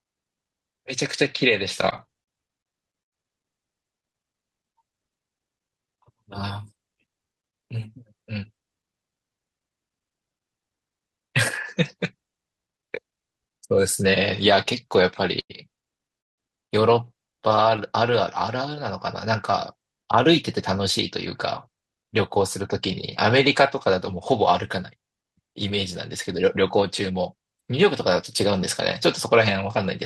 めちゃくちゃ綺麗でした。あー、うんうんうん。そうですね。いや、結構やっぱり、ヨーロッパあるあるある、あるあるなのかななんか、歩いてて楽しいというか、旅行するときに、アメリカとかだともうほぼ歩かないイメージなんですけど、旅、旅行中も。ニューヨークとかだと違うんですかね。ちょっとそこら辺わかんないんで